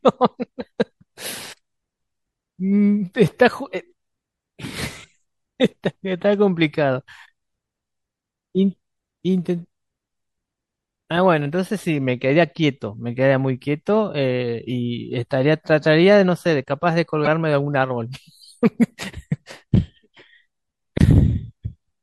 Mm, Está, ju- eh, está, está complicado. In- Ah, bueno, entonces sí, me quedaría quieto, me quedaría muy quieto eh, y estaría, trataría de, no sé, de capaz de colgarme de algún árbol.